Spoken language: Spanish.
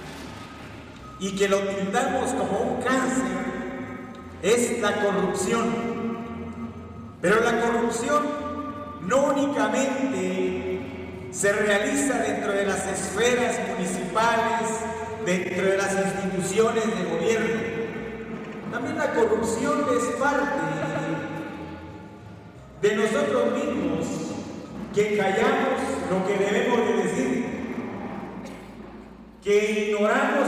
y que lo pintamos como un cáncer es la corrupción. Pero la corrupción no únicamente se realiza dentro de las esferas municipales, dentro de las instituciones de gobierno. También la corrupción es parte de nosotros mismos que callamos lo que debemos de decir que ignoramos